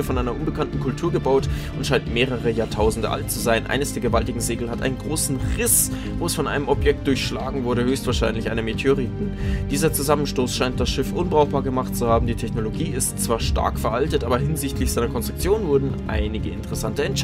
von einer unbekannten Kultur gebaut und scheint mehrere Jahrtausende alt zu sein. Eines der gewaltigen Segel hat einen großen Riss, wo es von einem Objekt durchschlagen wurde, höchstwahrscheinlich einem Meteoriten. Dieser Zusammenstoß scheint das Schiff unbrauchbar gemacht zu haben. Die Technologie ist zwar stark veraltet, aber hinsichtlich seiner Konstruktion wurden einige interessante